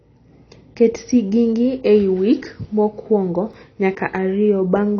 ket sigingi eiy wik mokwongo nyaka ariyo bang